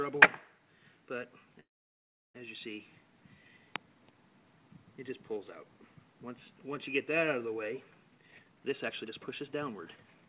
trouble but as you see, it just pulls out. Once, once you get that out of the way, this actually just pushes downward.